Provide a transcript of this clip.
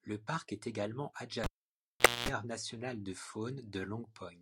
Le parc est également adjacent réserve nationale de faune de Long Point.